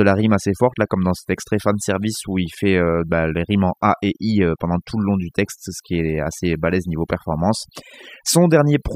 la rime assez forte, là, comme dans cet extrait fan service où il fait bah, les rimes en A et I pendant tout le long du texte, ce qui est assez balèze niveau performance. Son dernier